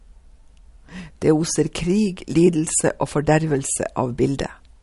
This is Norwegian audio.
Det oser krig, lidelse og fordervelse av bildet.